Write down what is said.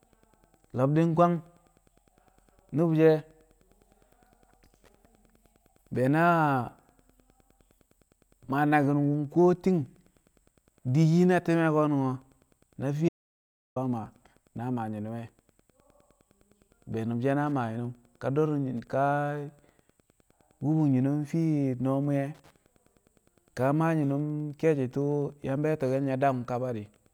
lo̱b di̱ kwang nu̱bu̱ she̱ be̱ na maa naki̱n wu̱ kuwo ti̱ng di̱ yi na ti̱me̱ ko̱nu̱n ko̱ na fiyel Maa na maa nyinum e̱ ka wubung nyinum fii noo mwi̱ye̱ ka maa nyinum ke̱e̱shi̱ tu̱u̱ yaa be̱e̱to̱ke̱l nye̱ daku̱m kaba di̱.